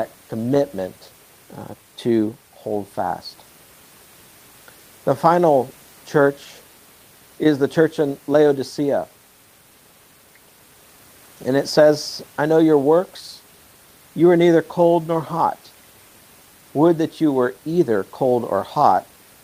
that commitment uh, to hold fast. The final church is the church in Laodicea. And it says, I know your works. You are neither cold nor hot. Would that you were either cold or hot.